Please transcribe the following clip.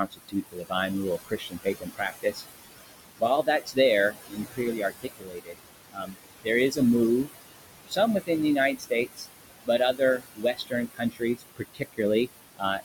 constitute the divine rule of Christian faith and practice. While that's there and clearly articulated, um, there is a move, some within the United States, but other Western countries, particularly uh,